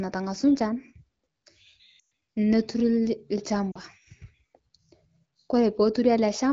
etu eng'asuu nchan neturi lchampa kore peeturi ale